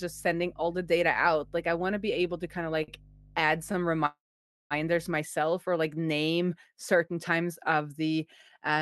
just sending all the data out like i want to be able to kind of like add some reminders myself or like name certain times of the um,